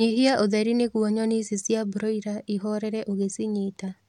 Nyihia ũtheri nĩguo nyoni ici cĩa broila ihorere ũgĩshinyita